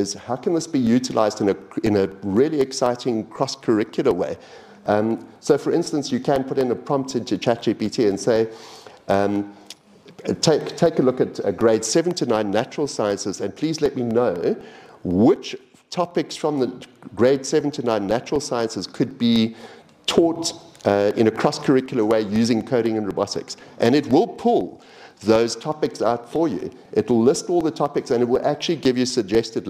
how can this be utilized in a, in a really exciting cross-curricular way. Um, so for instance, you can put in a prompt into ChatGPT and say, um, take, take a look at uh, grade seven to nine natural sciences and please let me know which topics from the grade seven to nine natural sciences could be taught uh, in a cross-curricular way using coding and robotics. And it will pull those topics out for you. It'll list all the topics and it will actually give you suggested